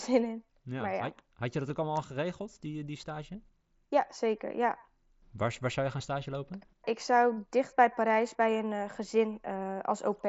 zin in. Ja, Had, je dat ook allemaal al geregeld, die, die stage? Ja, zeker, ja. Waar, waar zou je gaan stage lopen? Ik zou dicht bij Parijs bij een eh, gezin als au